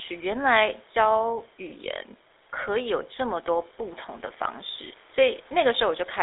趣。原来教语言可以有这么多不同的方式，所以那个时候我就开